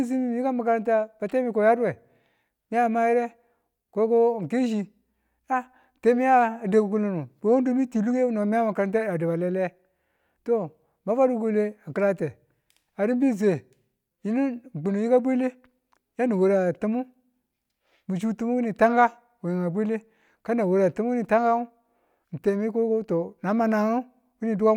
sin mi miyika a makaranta batemi ko n yaduwe mi a ma yire? ko ng kechi a kemi a dau kulin ng ti wandome ng ti lukemi mi ya makaranta a dau a lailaye to ma fwadu ko wulel ng ki̱late yinu ng ben swe yinu ng kub ng yika bwele yani wara timu michutimu kini tanka, kan na waratumu kịnin tanka temi ko to na ma na ngan ngu kini dukan